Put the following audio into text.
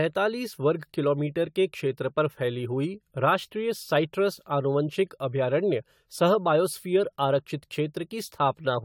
सैंतालीस वर्ग किलोमीटर के क्षेत्र पर फैली हुई राष्ट्रीय साइट्रस आनुवंशिक अभयारण्य सह बायोस्फ़ियर आरक्षित क्षेत्र की स्थापना